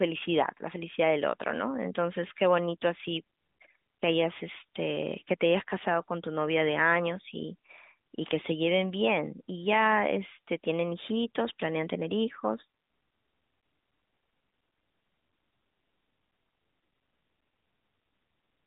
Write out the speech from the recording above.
felicidad, la felicidad del otro, ¿no? Entonces, qué bonito así que hayas, este, que te hayas casado con tu novia de años y, y que se lleven bien. Y ya, este, tienen hijitos, planean tener hijos.